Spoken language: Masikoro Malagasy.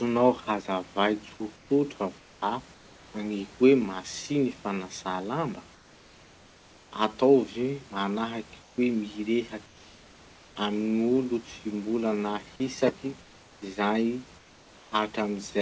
Azonao hazavay tsotsotra va ny hoe masiny fanasà lamba? Ataovy manahaky hoe mirehaky amy gn'olo tsy mbola nahisaky izay hatramizay